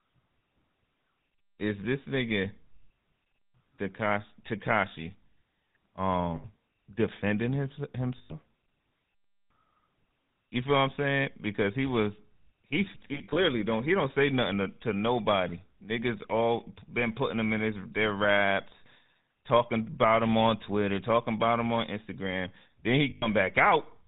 is this nigga Tekashi um defending his, himself? You feel what I'm saying? Because he was he he clearly don't he don't say nothing to, to nobody. Niggas all been putting them in his, their raps, talking about him on Twitter, talking about him on Instagram. Then he come back out